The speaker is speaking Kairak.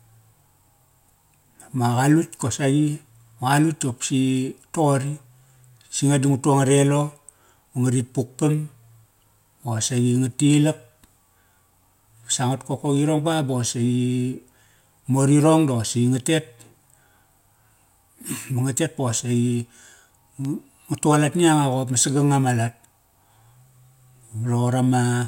Ma qalutk kosaqi. Ma qalutk topsi toqori. Si nga di nga tu angar elo. Ngarit puk pam ba qosaqi ngatilak, sangat kokoqirong ba, ba qosaqi mor irong da qosaqi nga tet. ba nga te pa qosaqi nga, ngat tualat ni yanga qop ma saganga ma lat. Ba roqor ama,